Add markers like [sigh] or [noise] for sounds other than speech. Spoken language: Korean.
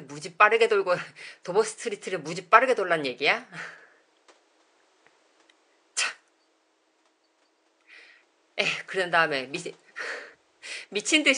무지 빠르게 돌고, [laughs] 도버 스트리트를 무지 빠르게 돌란 얘기야? [laughs] 참, 그런 다음에 미, 미친 듯이